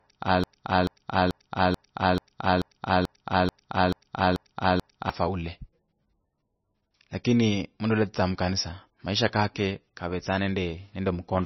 khafaule. Lakini mundu ulatsitsanga mukanisa. maisha kake kavetsa nende mkondo